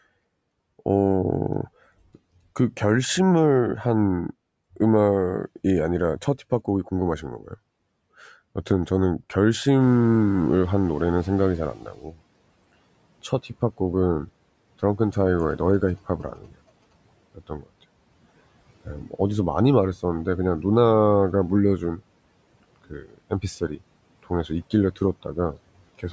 어그 결심을 한 음악이 아니라 첫 힙합곡이 궁금하신 건가요? 여튼 저는 결심을 한 노래는 생각이 잘 안 나고 첫 힙합곡은 드렁큰 타이거의 너희가 힙합을 아느냐 였던 것 같아요. 네, 뭐 어디서 많이 말했었는데 그냥 누나가 물려준 그 mp3 통해서 있길래 들었다가 계속